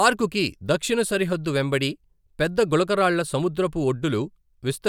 పార్కుకి దక్షిణ సరిహద్దు వెంబడి పెద్ద గులకరాళ్ళ సముద్రపు ఒడ్డులు